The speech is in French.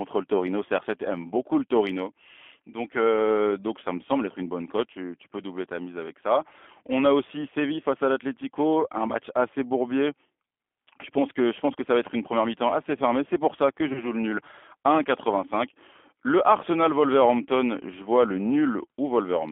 contre le Torino. CR7 aime beaucoup le Torino. Donc, euh, donc ça me semble être une bonne cote. Tu, peux doubler ta mise avec ça. On a aussi Séville face à l'Atlético, un match assez bourbier. Je pense que, je pense que ça va être une première mi-temps assez fermée. C'est pour ça que je le nul à 1,85. Le Arsenal Wolverhampton, je vois le nul ou Wolverhampton,